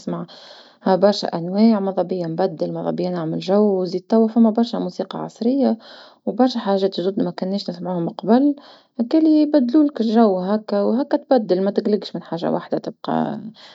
نسمع برشا أنواع مذا بيا نبدل مذا بيا نعمل جو وزيد توا ثما برشة موسيقى عصرية وبرشا حاجات جدد ما كناش نسمعوهم من قبل، كلي يبدلولك جو وهكا وهكا تبدل متقلقش من حاجة وحدة تبقا